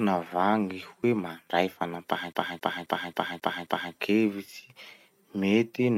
va gny hoe mandray fanapahankevitsy mety